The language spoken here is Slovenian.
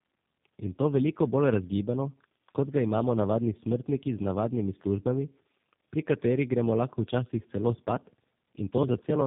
In to veliko bolj razgibano, kot ga imamo navadni smrtniki z navadnimi službami, pri katerih gremo lahko včasih celo spat, in to za celo